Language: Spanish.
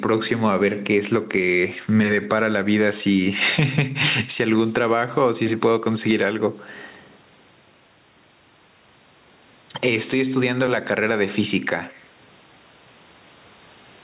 próximo a ver qué es lo que me depara la vida, si, si algún trabajo o si, si puedo conseguir algo. Estoy estudiando la carrera de física.